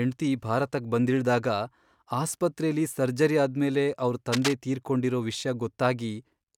ಹೆಂಡ್ತಿ ಭಾರತಕ್ ಬಂದಿಳ್ದಾಗ ಆಸ್ಪತ್ರೆಲಿ ಸರ್ಜರಿ ಆದ್ಮೇಲೆ ಅವ್ರ್ ತಂದೆ ತೀರ್ಕೊಂಡಿರೋ ವಿಷ್ಯ ಗೊತ್ತಾಗಿ